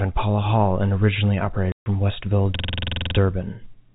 and Paula Hall and originally operated from Westville, Durban.